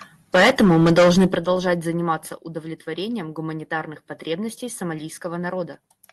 Поэтому мы должны продолжать заниматься удовлетворением гуманитарных потребностей сомалийского народа.